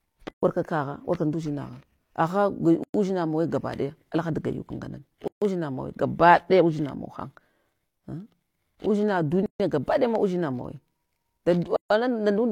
kagha warka nduzinagha, aghagal udzina mawe gabaɗaya, alahat gayuk ngane udzina mawe gabadaya udzinamawa han an udzina duniya